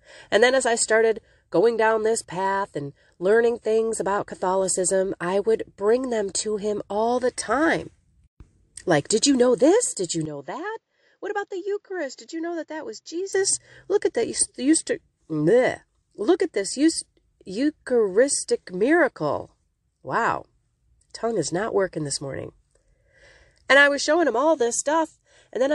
And then as I started going down this path and learning things about Catholicism, I would bring them to him all the time. Like, did you know this? Did you know that? What about the Eucharist? Did you know that that was Jesus? Look at that. Used to, bleh. Look at this Eucharistic miracle. Wow. Tongue is not working this morning. And I was showing him all this stuff. And then